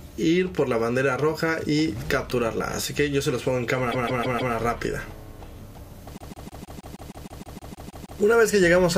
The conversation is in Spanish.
ir por la bandera roja y capturarla. Así que yo se los pongo en cámara rápida. Una vez que llegamos